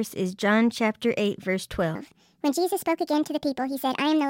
is John chapter 8, verse 12. When Jesus spoke again to the people, he said, I am the